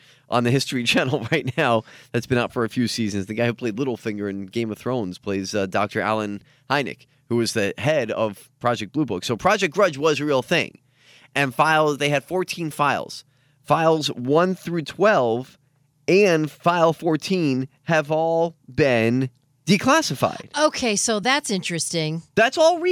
on the History Channel right now that's been out for a few seasons. The guy who played Littlefinger in Game of Thrones plays uh, Dr. Allen Hynek, who was the head of Project Blue Book. So Project Grudge was a real thing and files, they had 14 files. Files 1 through 12 and file 14 have all been declassified. Okay, so that's interesting. That's all